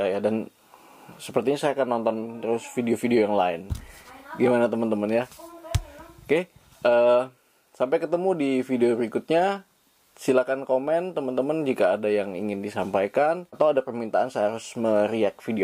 ya dan sepertinya saya akan nonton terus video-video yang lain gimana teman-teman ya oke okay, uh, eh, sampai ketemu di video berikutnya silakan komen teman-teman jika ada yang ingin disampaikan atau ada permintaan saya harus meriak video